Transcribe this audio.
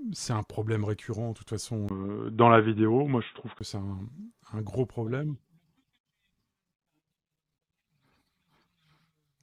c'est un problème récurrent de toute façon euh, dans la vidéo. Moi, je trouve que c'est un, un gros problème.